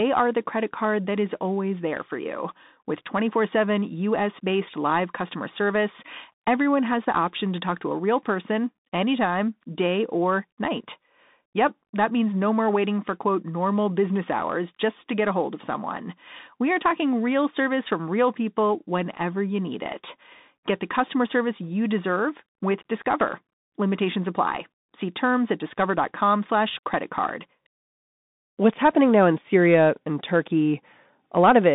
are the credit card that is always there for you. With 24 7 US based live customer service, everyone has the option to talk to a real person anytime, day or night. Yep, that means no more waiting for quote normal business hours just to get a hold of someone. We are talking real service from real people whenever you need it. Get the customer service you deserve with Discover. Limitations apply. See terms at discover.com/slash credit card. What's happening now in Syria and Turkey, a lot of